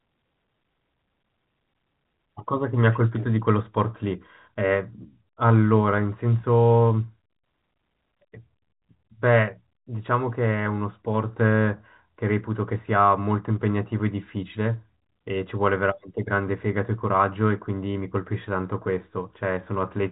La cosa che mi ha colpito di quello sport lì è allora, in senso. Beh, diciamo che è uno sport eh, che reputo che sia molto impegnativo e difficile e ci vuole veramente grande fegato e coraggio e quindi mi colpisce tanto questo, cioè sono atleti